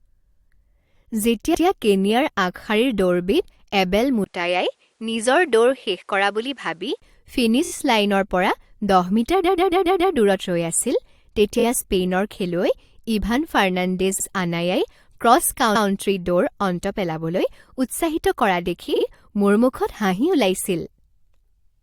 যেতিয়া কেনিয়াৰ আগশাৰীৰ দৌৰবিদ এবেল মুটায়াই নিজৰ দৌৰ শেষ কৰা বুলি ভাবি ফিনিশ্ব লাইনৰ পৰা দহ মিটাৰ দূৰত ৰৈ আছিল তেতিয়া স্পেইনৰ খেলুৱৈ Ivan Fernandez Anaya cross country দৌৰ অন্ত পেলাবলৈ উৎসাহিত কৰা দেখি মোৰ মুখত হাঁহি উলাইছিল।